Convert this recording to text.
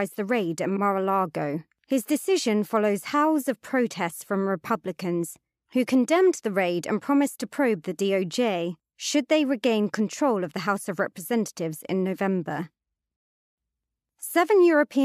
the raid at Mar a Lago. His decision follows howls of protest from Republicans, who condemned the raid and promised to probe the DOJ should they regain control of the House of Representatives in November. Seven European